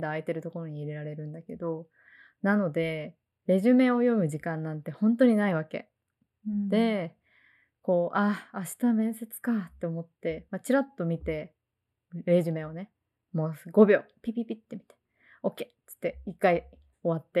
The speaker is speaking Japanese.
ダー空いてるところに入れられるんだけどなのでレジュメを読む時間なんて本当にないわけ、うん、でこうあ明日面接かって思って、まあ、チラッと見てレジュメをねもう5秒ピピピって見て OK っつって一回終わっ